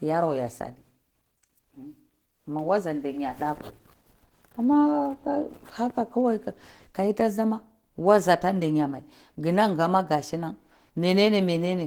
yaro yazani ma waza du ya'r daku, amma haka kawai kayita zama sata tugyamai, amma kashinan menene menene,